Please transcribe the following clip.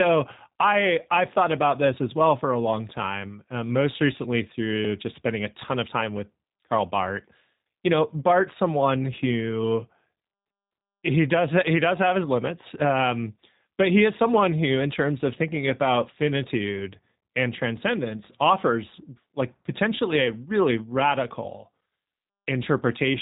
so I I've thought about this as well for a long time. Um, most recently through just spending a ton of time with Karl Barth. You know, Barth's someone who he does he does have his limits, um, but he is someone who, in terms of thinking about finitude, and transcendence offers like potentially a really radical interpretation